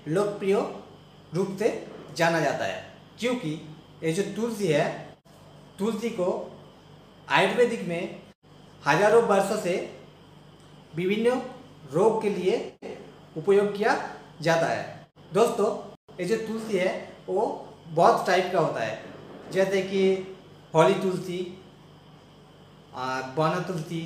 लोकप्रिय रूप से जाना जाता है क्योंकि ये जो तुलसी है तुलसी को आयुर्वेदिक में हजारों वर्षों से विभिन्न रोग के लिए उपयोग किया जाता है दोस्तों ये जो तुलसी है वो बहुत टाइप का होता है जैसे कि होली तुलसी और बना तुलसी